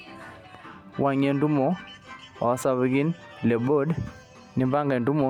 wuang'ie entumo e sapukin le bod nipanga entumo